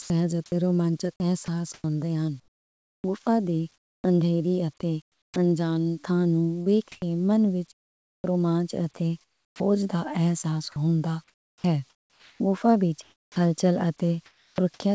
اسہج اتے رومانچک احساس آن دے ہن۔ گُفا دی انہیری اتے انجانی تھاں نوں ویکھ کے من وچ رومانچ اتے کھوج دا احساس ہوندا ہے۔ گُفا وچ حال چال اتے سرکھیا